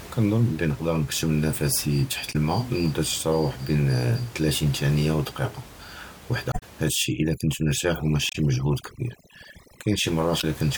כְּנְצַנּ בְּלִי נְקַדֶּר נְחַבֵּס נַפְסִי תַּחְתּ הַמַּא' מְלְשִין סֵקּוּנְדָה וּדַקִיקָה וַחְדָה, הַדָּא שְׁיִיַּא אִיָּא קְנְת מְרְתַּח וּמַאְשִי מְגְהוּד קְבִיר, קַאֵין שִׁי מְרַאת אִלָּא קְנְת